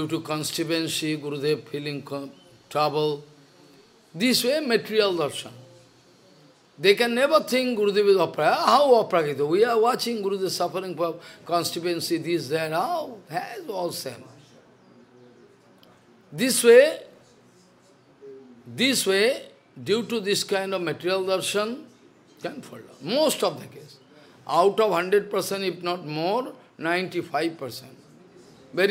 to constipancy, Gurudev feeling trouble. This way, material darshan. They can never think Gurudev is opera. How opera? We are watching Gurudev suffering from constipancy, this, that, how? Has all same. This way, this way, due to this kind of material darshan, can fall down. Most of the case. Out of 100%, if not more, 95%.